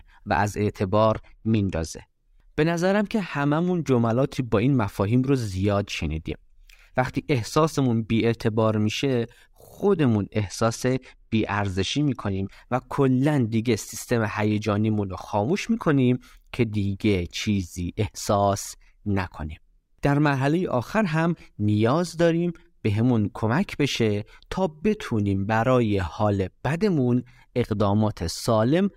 و از اعتبار میندازه به نظرم که هممون جملاتی با این مفاهیم رو زیاد شنیدیم وقتی احساسمون بی میشه خودمون احساس بیارزشی میکنیم و کلا دیگه سیستم هیجانیمون رو خاموش میکنیم که دیگه چیزی احساس نکنیم در مرحله آخر هم نیاز داریم به همون کمک بشه تا بتونیم برای حال بدمون اقدامات سالم